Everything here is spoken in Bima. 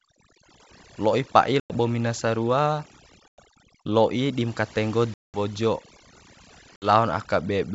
lo'i labo mina sarua lo'i dim katenggo dou mbojo laon aka be